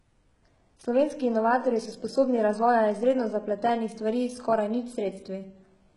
Slovenski inovatorji so sposobni razvoja izredno zapletenih stvari s skoraj nič sredstvi.